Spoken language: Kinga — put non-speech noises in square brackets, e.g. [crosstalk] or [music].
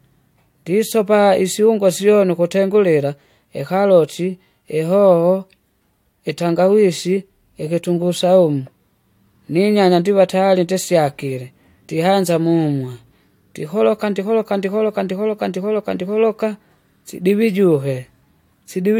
ndisopa, ndisopa isyunga syone ukutengulila, ikaroti, ihoho, itangawisi, ikitunguu saumu, [noise] ninyanya ndiva tayari ndisyakire, [noise] ndihanza mumwa [noise] ndiholoka ndiholoka ndiholoka ndiholoka ndiholoka ndiholoka, [noise] sidivijuhe, [noise] sidivijuhe